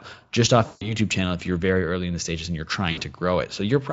just off YouTube channel if you're very early in the stages and you're trying to grow it. So you're probably